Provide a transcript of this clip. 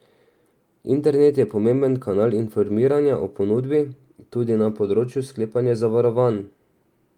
Internet je pomemben kanal informiranja o ponudbi tudi na področju sklepanja zavarovanj.